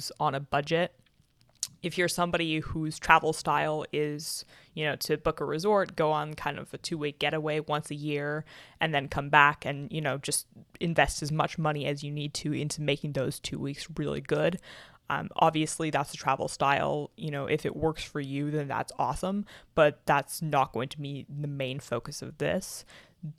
on a budget. If you're somebody whose travel style is, you know, to book a resort, go on kind of a two week getaway once a year, and then come back and, you know, just invest as much money as you need to into making those two weeks really good, um, obviously, that's a travel style. You know, if it works for you, then that's awesome, but that's not going to be the main focus of this